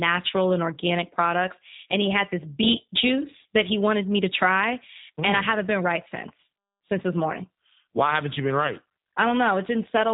natural and organic products, and he had this beet juice that he wanted me to try, mm. and I mm. haven't been right since since this morning. Why haven't you been right? I don't know. It didn't settle